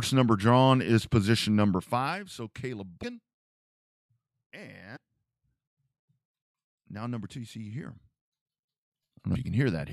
number drawn is position number five. So Caleb Boykin. And now number two, you see you hear him. I don't know you can hear that